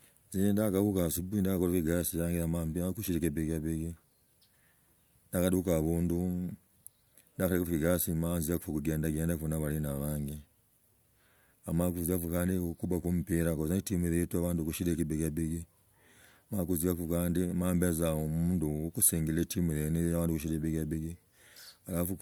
Lsa ndakabuga asubui ndakhagola egasi yonje, omb mbi ashiri mukibigibigi ndakaduka abundu ndakhaleka egosi matziaku khugendaku na abalina banje emata tziaku khandi khubaku omubira khuli ni elimu iletileku abandu khushi ne ekibigabigi bakuziaku gandi mambetza omundu wakushangilia timu yene hiyo ya abandu bashile na shibigabigi. Halafu